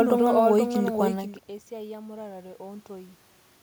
ooltung'anak ooikilikuanaki esiaaii emurata oontoyie